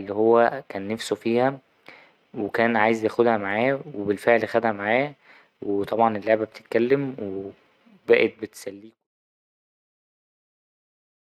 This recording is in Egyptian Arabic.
هو كان نفسه فيها وكان عايز ياخدها معاه وبالفعل خدها معاه وطبعا اللعبة بتتكلم وبقت بتسليه كل يوم قبل ما ينام